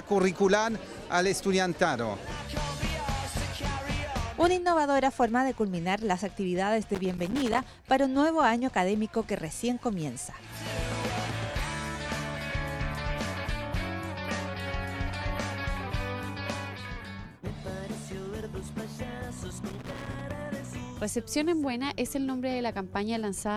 extracurricular al estudiantado. Una innovadora forma de culminar las actividades de bienvenida para un nuevo año académico que recién comienza. Recepción en Buena es el nombre de la campaña lanzada